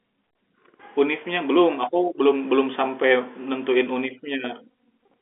Unifnya belum. Aku belum belum sampai nentuin unifnya.